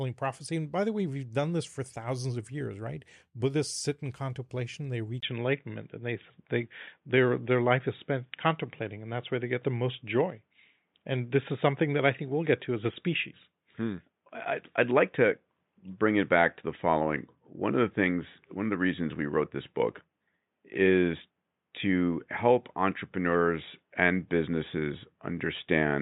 prophecy. And by the way, we've done this for thousands of years, right? Buddhists sit in contemplation, they reach enlightenment, and they, they, their, their life is spent contemplating, and that's where they get the most joy. And this is something that I think we'll get to as a species. Hmm. I'd, I'd like to bring it back to the following. One of the things, one of the reasons we wrote this book is to help entrepreneurs and businesses understand